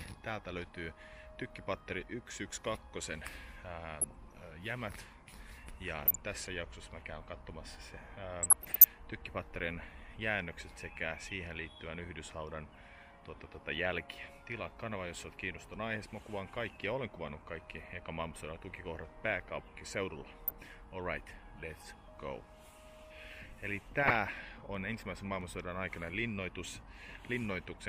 Täältä löytyy tykkipatteri 112 ää, jämät ja tässä jaksossa mä käyn katsomassa se ää, tykkipatterin jäännökset sekä siihen liittyvän yhdyshaudan tuota, tuota, jälkiä. Tilaa kanava, jos olet kiinnostunut aiheesta. Mä kuvaan kaikki ja olen kuvannut kaikki eka maailmansodan tukikohdat pääkaupunkiseudulla. Alright, let's go. Eli tämä on ensimmäisen maailmansodan aikana linnoitus, linnoituksen